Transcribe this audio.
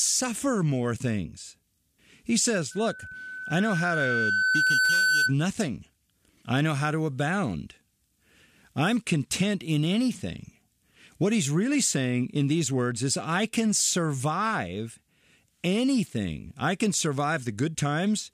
suffer more things. He says, Look, I know how to be content with nothing, I know how to abound. I'm content in anything. What he's really saying in these words is, I can survive anything. I can survive the good times